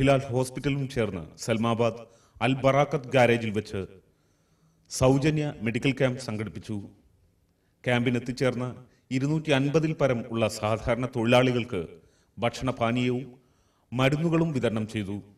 ഹിലാൽ ഹോസ്പിറ്റലും ചേർന്ന് സൽമാബാദ് അൽ ബറാഖത്ത് ഗാരേജിൽ വെച്ച് സൗജന്യ മെഡിക്കൽ ക്യാമ്പ് സംഘടിപ്പിച്ചു ക്യാമ്പിനെത്തിച്ചേർന്ന ഇരുന്നൂറ്റി അൻപതിൽ പരം ഉള്ള സാധാരണ തൊഴിലാളികൾക്ക് ഭക്ഷണപാനീയവും മരുന്നുകളും വിതരണം ചെയ്തു